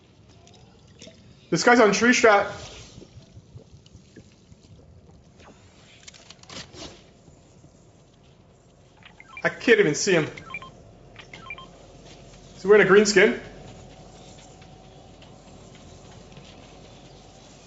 This guy's on tree strat. I can't even see him. Is he wearing a green skin?